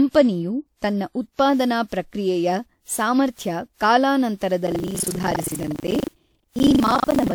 ಕಂಪನಿಯು ತನ್ನ ಉತ್ಪಾದನಾ ಪ್ರಕ್ರಿಯೆಯ ಸಾರ್ಮಥ್ಯ ಕಾಲಾನಂತರದಲ್ಲಿ ಸುಧಾರಿಸಿದಂತೆ ಈ ಮಾಪನವನ್ನು